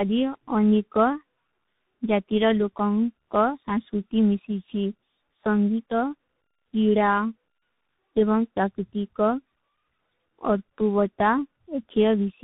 ଅନିକା ଜାତିରା ଲୋକାଁ କା ସଂସ୍ଵୂତି ମିଶୀଚୀ ସଂଗୀତୋ, ଜୀରା, ବେବଂଗ ରାକୁତୀ କୋ ଔର ପୁଵାତା ଏକ ଧିଯା ଵିଶ୍ଯେ